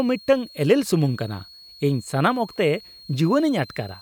ᱢᱤᱫᱴᱟᱝ ᱮᱞᱮᱠ ᱥᱩᱢᱩᱝ ᱠᱟᱱᱟ ᱾ ᱤᱧ ᱥᱟᱱᱟᱢ ᱚᱠᱛᱮ ᱡᱩᱶᱟᱱᱤᱧ ᱟᱴᱠᱟᱨᱟ ᱾